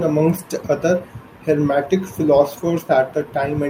amongst other hermetic philosophers at the time